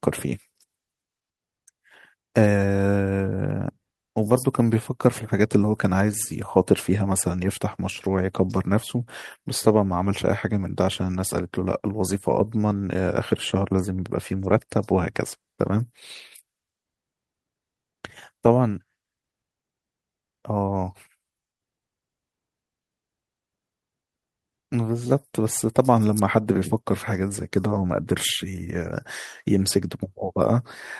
فيه آه وبرضه كان بيفكر في الحاجات اللي هو كان عايز يخاطر فيها مثلا يفتح مشروع يكبر نفسه بس طبعا ما عملش أي حاجة من ده عشان الناس قالت له لا الوظيفة أضمن آه آخر الشهر لازم يبقى فيه مرتب وهكذا تمام طبعا اه بالظبط بس طبعا لما حد بيفكر في حاجات زي كده هو ما قدرش ي- يمسك دموعه بقى